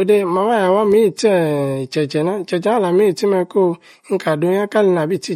ode maba ya wa itsi iche̱che̱ na cheche ana alam itsi meko. nka dung ya kali nabi tsi